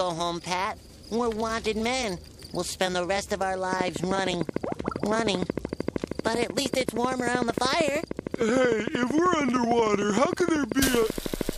go home, Pat. We're wanted men. We'll spend the rest of our lives running. Running. But at least it's warm around the fire. Hey, if we're underwater, how can there be